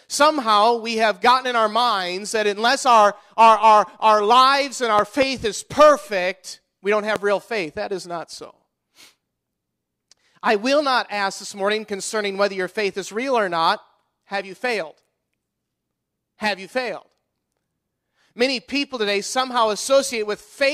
Somehow we have gotten in our minds that unless our, our, our, our lives and our faith is perfect, we don't have real faith. That is not so. I will not ask this morning concerning whether your faith is real or not. Have you failed? Have you failed? Many people today somehow associate with